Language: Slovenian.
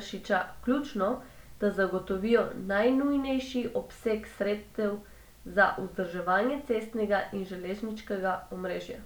ključno, da zagotovijo najnujnejši obseg sredstev za vzdrževanje cestnega in železniškega omrežja.